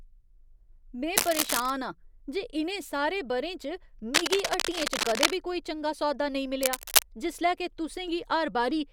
में परेशान आं जे इ'नें सारे ब'रें च मिगी हट्टियें च कदें बी कोई चंगा सौदा नेईं मिलेआ जिसलै के तुसें गी हर बारी